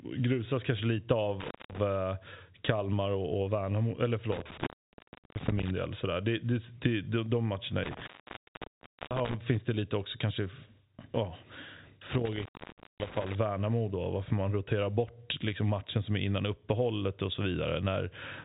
grusas kanske lite av, eh, Kalmar och, och Värnamo, eller förlåt, del. Sådär. Det, det, det, de matcherna finns det lite också kanske, oh, Värnamo. Då, varför man roterar bort liksom matchen som är innan uppehållet och så vidare. När,